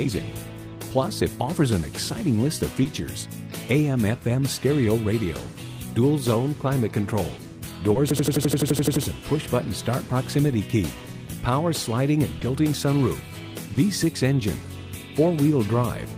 amazing. Plus, it offers an exciting list of features. AM FM stereo radio, dual zone climate control, doors and push button start proximity key, power sliding and tilting sunroof, V6 engine, four wheel drive,